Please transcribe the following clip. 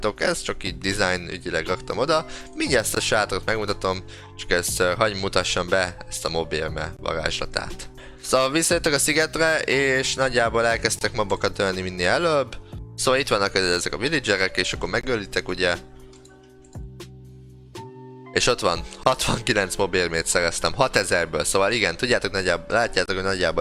Ez csak így design ügyileg raktam oda. Mindjárt ezt a sátrat megmutatom, csak ezt hagyj mutassam be ezt a mobilme varázslatát. Szóval visszajöttek a szigetre, és nagyjából elkezdtek mobokat ölni minél előbb. Szóval itt vannak ezek a villagerek, és akkor megölitek ugye. És ott van, 69 mob érmét szereztem, 6000-ből, szóval igen, tudjátok nagyjából, látjátok, hogy nagyjából,